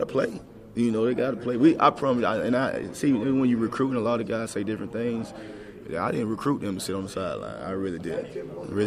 to play. You know, they got to play. We, I promise, I, and I see when you recruiting, a lot of guys say different things. I didn't recruit them to sit on the sideline. I really did really